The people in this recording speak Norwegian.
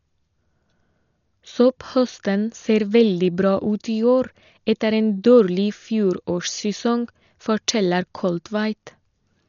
- Sopphøsten ser veldig bra ut i år, etter en dårlig fjorårssesong, forteller Kolltveit.